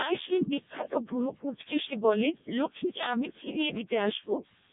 তার সেই বিখ্যাত ভুরু কুঁচকে সে বলে, লক্ষ্মীকে আমি ফিরিয়ে দিয়ে আসব।